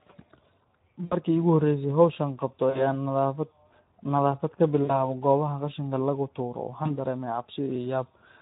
Markii iguhoreyse howshan qabto aan nadaafad ka bilaabo goobaha qashinka lagu tuuro, waxaan dareemay cabsi iyo yaab.